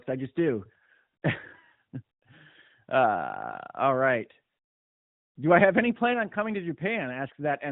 I just do. uh, all right. Do I have any plan on coming to Japan? Asks that